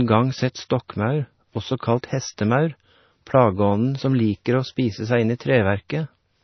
gang sett stokkmaur, også kalt hestemaur, plageånden som liker å spise seg inn i treverket?